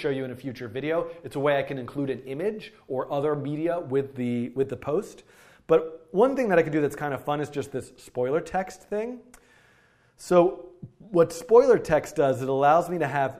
show you in a future video. It's a way I can include an image or other media with the, with the post. But one thing that I can do that's kind of fun is just this spoiler text thing. So what spoiler text does, it allows me to have